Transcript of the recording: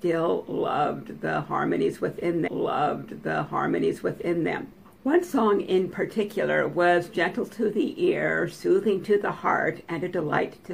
still loved the harmonies within them. One song in particular was gentle to the ear, soothing to the heart, and a delight to